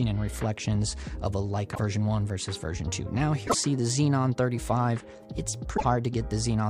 and reflections of a Leica version 1 versus version 2. Now here see the Xenon 35. It's pretty hard to get the Xenon